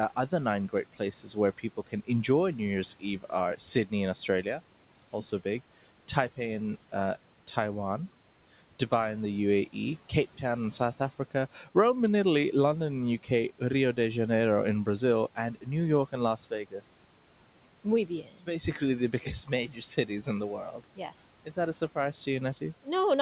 uh, other nine great places where people can enjoy New Year's Eve are Sydney in Australia, also big, Taipei in uh, Taiwan, Dubai in the UAE, Cape Town in South Africa, Rome in Italy, London in UK, Rio de Janeiro in Brazil, and New York and Las Vegas. Muy bien. It's basically the biggest major cities in the world. Yes. Is that a surprise to you, Natty? No,